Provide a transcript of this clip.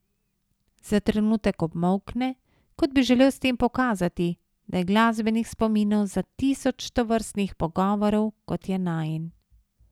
Za trenutek obmolkne, kot bi želel s tem pokazati, da je glasbenih spominov za tisoč tovrstnih pogovorov, kot je najin.